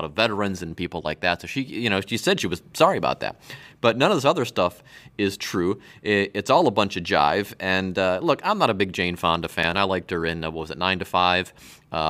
of veterans and people like that. So she, you know, she said she was sorry about that. But none of this other stuff is true. It, it's all a bunch of jive. And uh, look, I'm not a big Jane Fonda fan. I liked her in, uh, what was it, Nine to Five? Uh,